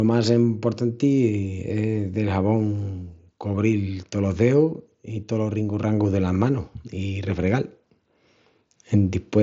más emportanti es d’el xabón cobril tolos deus i tolos ringurrangus delas manus i refregal. Endispués